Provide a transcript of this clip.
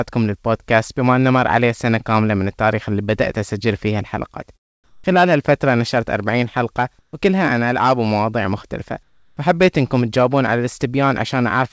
للبودكاست بما أنه مر عليه سنة كاملة من التاريخ اللي بدأت أسجل فيه الحلقات خلال هالفترة نشرت 40 حلقة وكلها عن ألعاب ومواضيع مختلفة فحبيت أنكم تجاوبون على الاستبيان عشان أعرف